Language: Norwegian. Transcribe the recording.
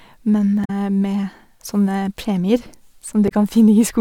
Men med sånne premier som du kan finne i